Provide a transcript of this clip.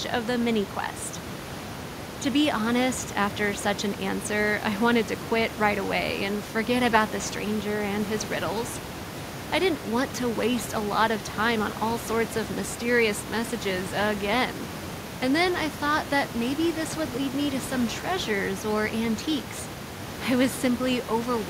of the mini quest. To be honest, after such an answer, I wanted to quit right away and forget about the stranger and his riddles. I didn't want to waste a lot of time on all sorts of mysterious messages again. And then I thought that maybe this would lead me to some treasures or antiques. I was simply overwhelmed